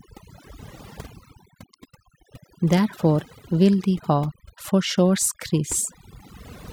Derfor vil de ha forkjørskryss.